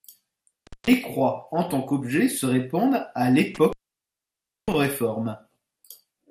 Les croix en tant qu’objet se répandent à l’époque Contre-Réforme.